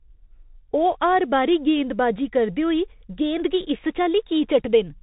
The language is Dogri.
ओह् हर बारी गेंदबाजी करदे होई गेंद गी इस चाल्ली की चाटदे न?